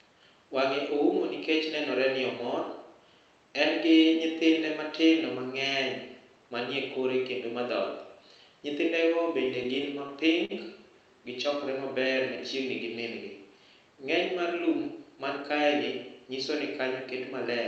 Wang'e oumo nikech nenore ni omor. En gi nyithinde matindo mang'eny manie kore kendo madhoth. Nyithinde go bende gin ma pink, gichokore maber machiegni gi mingi. Ng'eny mar lum man kae ni nyiso ni kanyo oket maler